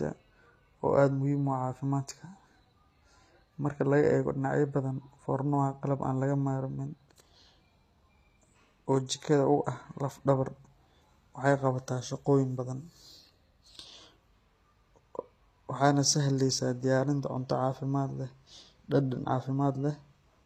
oo aad muhiim u aha cafimaadka marki laga ego dinacya fara badan forna an laga marmin oo jikadha u ah laf dawar, waxana sahleysa cunto diyarinta cafimaad leh, dad cafimaad leh